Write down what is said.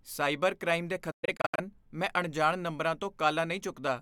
Cyber crime ਦੇ ਖਤਰੇ ਕਾਰਨ ਮੈਂ ਅਣਜਾਣ ਨੰਬਰਾਂ ਤੋਂ ਕਾਲਾਂ ਨਹੀਂ ਚੁੱਕਦਾ।